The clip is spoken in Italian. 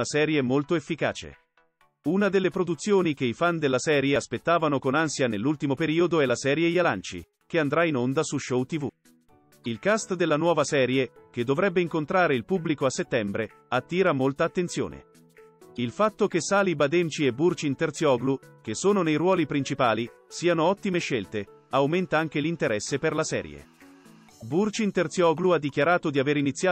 serie molto efficace. Una delle produzioni che i fan della serie aspettavano con ansia nell'ultimo periodo è la serie Yalanci, che andrà in onda su Show TV. Il cast della nuova serie, che dovrebbe incontrare il pubblico a settembre, attira molta attenzione. Il fatto che Sali Bademci e Burcin Terzioglu, che sono nei ruoli principali, siano ottime scelte, aumenta anche l'interesse per la serie. Burcin Terzioglu ha dichiarato di aver iniziato